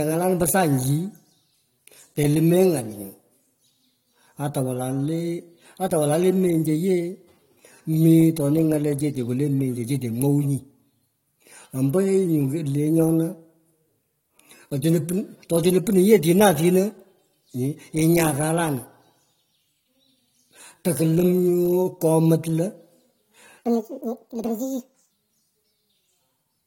kengalana ambo sany yii telume ngal nyu. Ata menjo yee, mitoni ngalechete wolai le a to walar le wole mengo chere otino pun inyaa salanus omwrwunyi ombo yee nyus lenyona naa tino lo punu chi yii.